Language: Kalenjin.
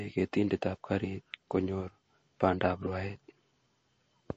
ketindetap garit konyor bandap rwaet